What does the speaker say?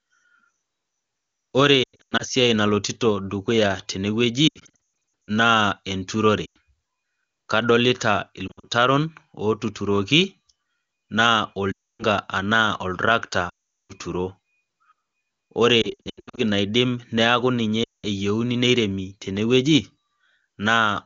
Ore ena siai nalotita dukuya teneweji, naa enturore kadolita irmutaron otuturoki naa oltinka anaa oiltracta otuturo, ore entoki nidim eyieu neuni teneweji, naa